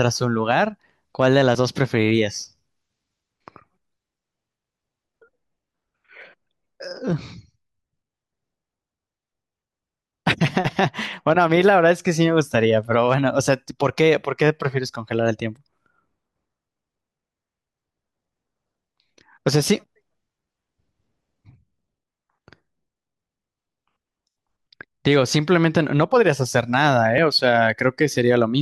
entras a un lugar, ¿cuál de las dos preferirías? Bueno, a mí la verdad es que sí me gustaría, pero bueno, o sea, ¿por qué, por qué prefieres congelar el tiempo? O sea, sí, digo, simplemente no, no podrías hacer nada, ¿eh? O sea, creo que sería lo